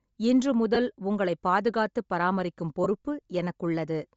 இன்று முதல் உங்களைப் பாதுகாத்துப் பராமரிக்கும் பொறுப்பு எனக்கு உள்ளது.